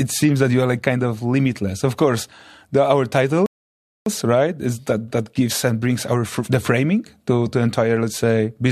it seems that you are like kind of limitless. Of course, the, our titles, right, is that that gives and brings our the framing to the entire, let's say,